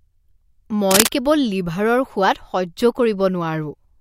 মই কেৱল লিভাৰৰ সোৱাদ সহ্য কৰিব নোৱাৰো।